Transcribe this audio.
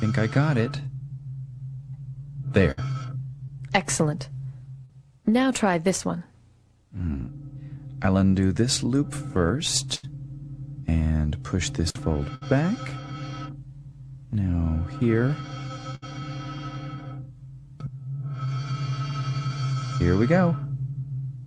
think I got it. There. Excellent. Now try this one. Hmm. I'll undo this loop first and push this fold back. Now here. Here we go.